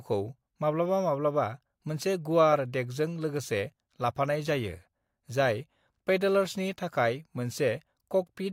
माब्लाबा-माब्लाबा मोनसे गुवार डेकजों लोगोसे लाफानाय जायो, जाय पैडलर्सनि थाखाय मोनसे 'कॉकपिट'